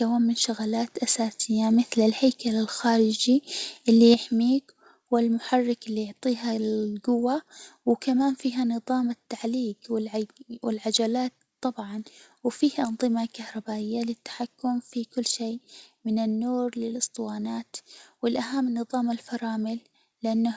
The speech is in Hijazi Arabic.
تتكون من شغلات أساسية مثل الهيكل الخارجي اللي يحميك ، و المحرك اللي يعطيها الجوة، و كمان فيها نظام التحليج و العج و العجلات طبعاً، و فيها أنظمة كهربائية للتحكم في كل شي من النور للاسطوانات، و الأهم نظام الفرامل لإنه